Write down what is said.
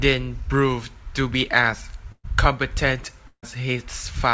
ad-Din proved to be as competent as his